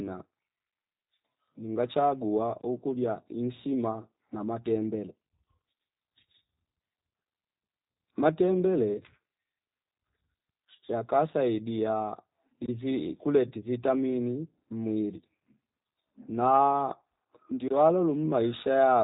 ninga chagua ukulia insima na matembele, matembele yakasaidia ivi kuleti vitamini mwili na ndiwalolo mmaisha ya